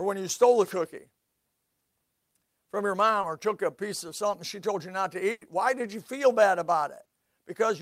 when you stole a cookie from your mom or took a piece of something she told you not to eat, why did you feel bad about it? Because